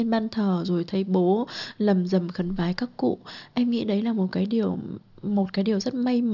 trên ban thờ rồi thấy bố lầm rầm khấn vái các cụ. Em nghĩ đấy là một cái điều một cái điều rất may